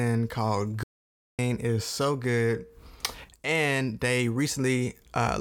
blend called Mane is so good and they recently uh,